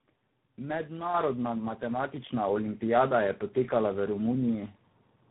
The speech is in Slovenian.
Mednarodna matematična olimpijada je potekala v Romuniji.